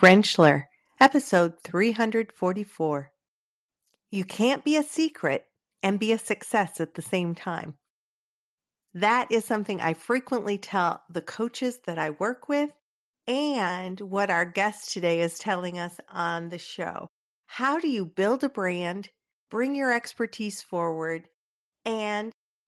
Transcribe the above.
Rentschler, episode 344. You can't be a secret and be a success at the same time. That is something I frequently tell the coaches that I work with and what our guest today is telling us on the show. How do you build a brand, bring your expertise forward, and